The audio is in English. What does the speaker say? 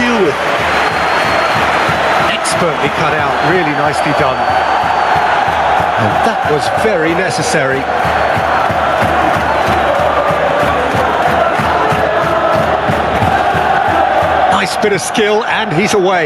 deal with. Expertly cut out, really nicely done. And that was very necessary. Nice bit of skill, and he's away.